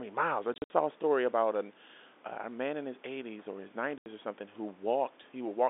mean, miles. I just saw a story about an uh, a man in his 80s or his 90s or something who walked he would walk